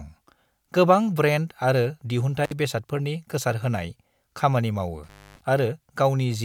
गोबां ब्रेन्द आरो दिहुनथाय बेसादफोरनि गोसारहोनाय खामानि मावो आरो गावनि